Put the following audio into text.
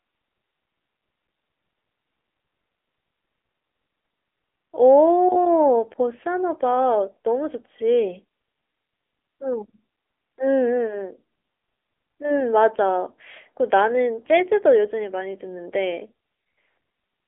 오, 보사노바 너무 좋지. 응. 응, 응, 응, 응, 맞아. 그 나는 재즈도 요즘에 많이 듣는데,